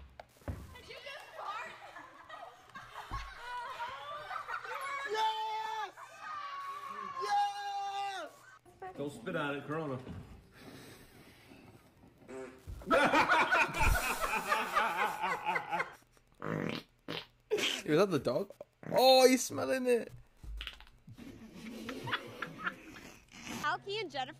yes! Yes! Don't spit on it, Corona. Is that the dog? Oh, he's smelling it. Alki and Jennifer